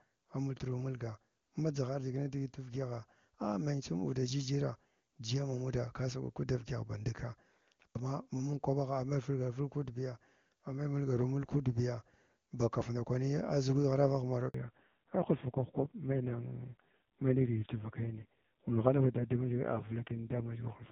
a multru mulga madzighar dzig nitigit evgyagha á men tsum uda jijira jiyama muda ka sagau kud davgyagh ba ndikka amma ma mung kwaɓagha a me vilgar vilg kud biya ame mulgaru mulg kudyabiya bakaf nda kwani a zuguy ghravagh marauya ai kulfakwah kwaɓ me nann me nidigit tukvakau nimi ngulu ghak da da da mazhigil avalk nda mazhigil hulfa